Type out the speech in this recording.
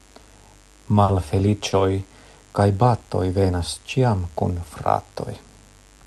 Malfeliĉoj kaj batoj venas ĉiam kun fratoj.